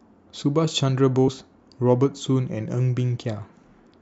Subhas Chandra Bose Robert Soon and Ng Bee Kia